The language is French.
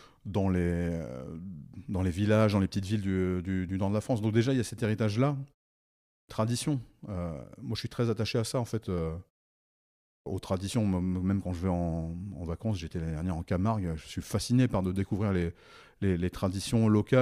dans les dans les villages, dans les petites villes du, du, nord de la France. Donc déjà, il y a cet héritage-là tradition. moi, je suis très attaché à ça en fait. aux traditions. Même quand je vais en, vacances, j'étais l'année dernière en Camargue, je suis fasciné par de découvrir les, les, traditions locales,